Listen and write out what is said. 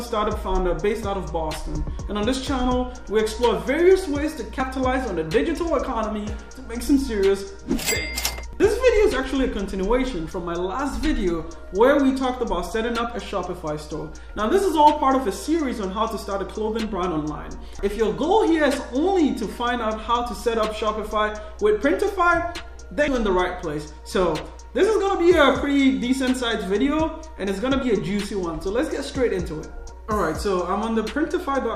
startup founder based out of Boston. And on this channel, we explore various ways to capitalize on the digital economy to make some serious bang. This video is actually a continuation from my last video where we talked about setting up a Shopify store. Now this is all part of a series on how to start a clothing brand online. If your goal here is only to find out how to set up Shopify with Printify, then you're in the right place. So this is gonna be a pretty decent sized video and it's gonna be a juicy one. So let's get straight into it. All right, so I'm on the printify.com